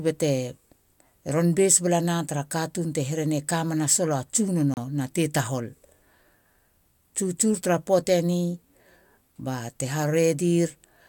ba te ron base bala tara katun te herena kamena solo tsunono na tei- tahol. tsutsu tara puate ni ba ra te haredir